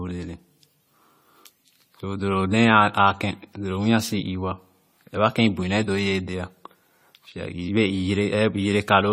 leele so doo doo nee a aakem doo doo nwuni a sii wa ɛre ba kèn i bui do nai yee dɛ̃ yebe ii yere eebu i yere ka loo